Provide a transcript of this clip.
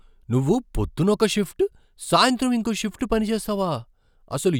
నువ్వు పొద్దున్న ఒక షిఫ్ట్, సాయంత్రం ఇంకో షిఫ్ట్ పనిచేస్తావా? అసలు